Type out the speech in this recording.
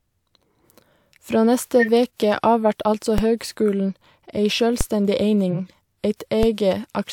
Frå neste veke av vert altså høgskulen ei sjølvstendig eining, eit eige